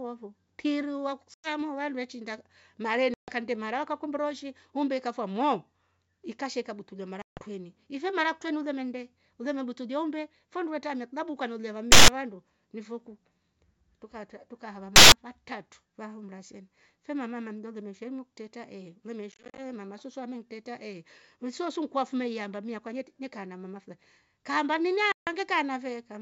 wo wafo kiru wakisaamo wandu weechiinda mareni wakannde mara wakakumbira ho shi umbe ikafua moo! Ikasha ikabutulia mara mtwreni, ife mara kitwreni uleme nnde uleme butulie umbe fo nndo we traamia klabu ukalolya vammi vandu nfo ku, truka haa vamama atratu vaa mraseni fe mama amamlya ulemeshwe nikutreta ehe mama su amntreta ehe nsoosu nku afuma iyaamba mmi akwa kaa nana mama fi lau, kaamba enaamba ngekaa nafe?